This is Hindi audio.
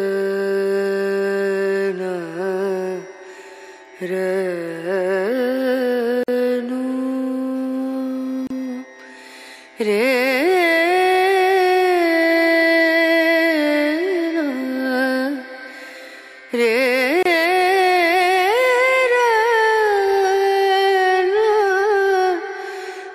Rana Rana